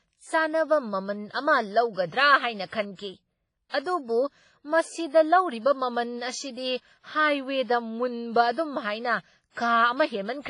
ꯆꯥꯟꯅꯕ ꯃꯃꯟ ꯑꯃ ꯂꯧꯒꯗ꯭ꯔꯥ ꯍꯥꯏꯅ ꯈꯟꯈꯤ, ꯑꯗꯨꯕꯨ ꯃꯁꯤꯗ ꯂꯧꯔꯤꯕ ꯃꯃꯟ ꯑꯁꯤꯗꯤ ꯍꯥꯏꯋꯦꯗ ꯃꯨꯟꯕ ꯑꯗꯨꯝꯍꯥꯏꯅ ꯀꯥ ꯑꯃ ꯍꯦꯟꯃꯟꯈ꯭ꯔꯦꯗꯥ